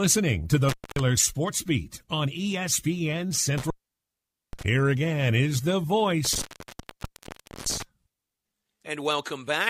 listening to the Baylor Sports Beat on ESPN Central Here again is the voice, And welcome back.